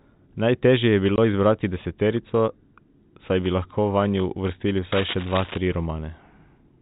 Najtežje je bilo izbrati deseterico, saj bi lahko vanjo uvrstili vsaj še dva, tri romane.